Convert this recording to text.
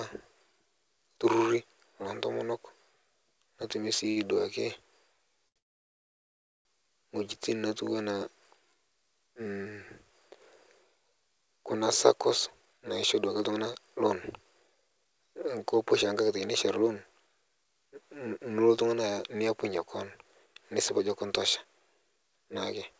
ltururi lontomonok nitumie sii duake ng'ojitin natuwana kuna saccos naishoo duake ltungana loon kepuo duake neishoru loon nilo ltungani ayeu niayapunye koon nisip ajo kintosha naake.